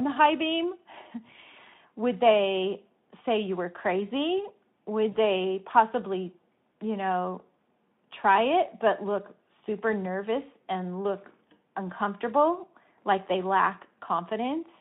the high beam? would they say you were crazy? would they possibly, you know, try it but look super nervous and look uncomfortable, like they lack confidence?